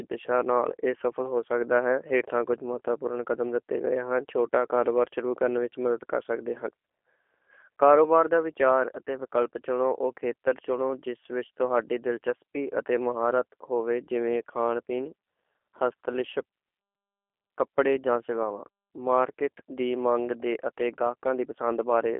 دشا نال ایہ سفل ہو سکدا ہے۔ ہن تھے کچھ مہتوپورن قدم دیتے گئے نیں، چھوٹا کاروبار شروع کرنے وچ مدد کر سکتے نیں۔ کاروبار دا وچار اتے وچن پچھو، او کھتر پچھو جس وچ توہاڈی دلچسپی اتے مہارت ہووے، جیویں کھان پین، ہستشِلپ، کپڑے جاں سیوا۔ مارکیٹ دی مانگ لئی گاہکاں دی پسند بارے